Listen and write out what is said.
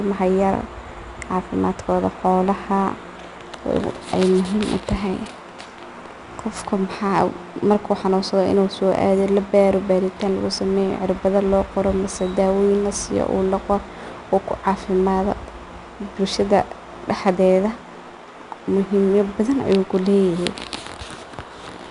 kuwa yaryar, xolaha ayey muhiim utahay. Qof mar soado inni labaro oo cirbado loqoro mise dawoyin lasiyo uu laqo uu kucafimado bulshada dexdeda muhiim badan ayu kulyehe.